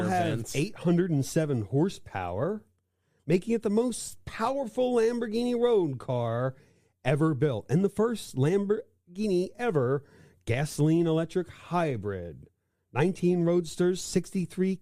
have vents. 807 horsepower, making it the most powerful Lamborghini road car ever built, and the first Lamborghini ever gasoline electric hybrid. 19 Roadsters, 63